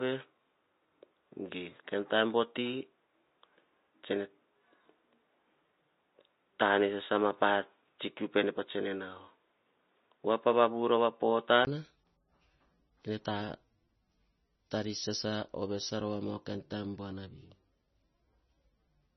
geoh kain taim voti. Pah tsane tane sasama pa tsi kiu pene tsene nao voa pah vavu rova potana taris ove sasaroma oh bon buanavi